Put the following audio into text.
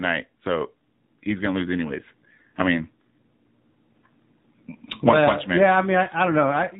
so he's gonna lose anyways. I mean, One well, Punch Man. Yeah, I mean, I, I don't know. I,